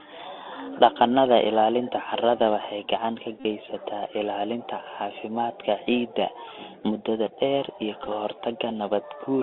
Dhaqannada ilaalinta carrada waxay gacan ka geystaan ilaalinta caafimaadka ciidda muddada dheer iyo ka hortagga nabaad-guurka